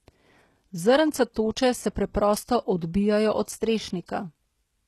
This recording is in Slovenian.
Zrnca toče se preprosto odbijajo od strešnika.